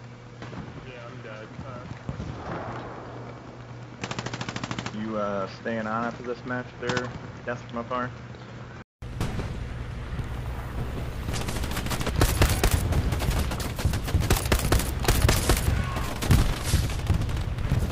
uh, staying on after this match there, death from afar.